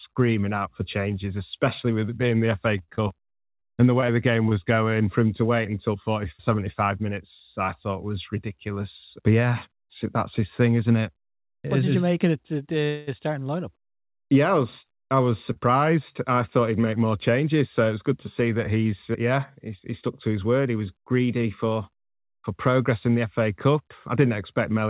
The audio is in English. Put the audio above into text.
screaming out for changes, especially with it being the FA Cup and the way the game was going. For him to wait until 40, 75 minutes, I thought was ridiculous. But yeah, that's his thing, isn't it? What did you make of the starting lineup? Yeah, I was I was surprised. I thought he'd make more changes. So it was good to see that he's, yeah, he stuck to his word. He was greedy for, for progress in the FA Cup. I didn't expect Meslier